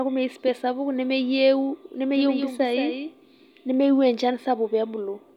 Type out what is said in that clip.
meyieu space sapuk nemeyieu impisai nemeyieu enchan sapuk pee ebulu.